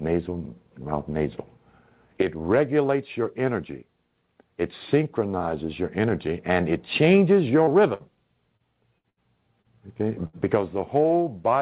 nasal, mouth, nasal. It regulates your energy, it synchronizes your energy, and it changes your rhythm. Okay? Because the whole body